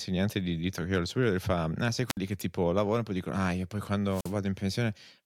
insegnante di diritto che ho al superiore fa, ah, sai quelli che tipo lavorano e poi dicono, ah, io poi quando vado in pensione,